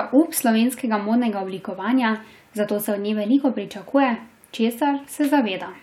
up slovenskega modnega oblikovanja, zato se od nje veliko pričakuje, česar se zaveda.